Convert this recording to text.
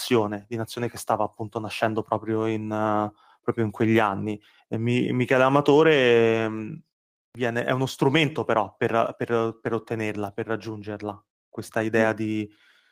nazione, di nazione che stava appunto nascendo proprio in, uh, proprio in quegli anni. Mi, Michele Amatore mm, viene, è uno strumento però per, per, per, ottenerla, per raggiungerla, questa idea di,